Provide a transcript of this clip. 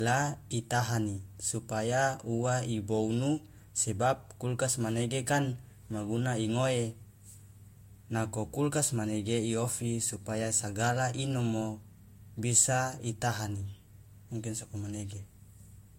la itahani la supaya uwa ibounu sebab kulkas manege kan maguna ingoe nako kulkas manege iofi supaya sagala inomo bisa itahani mungkin sokomanege.